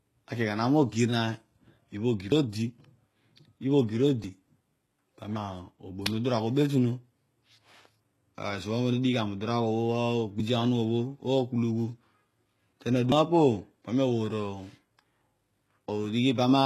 na maghanan gha, odighi ibam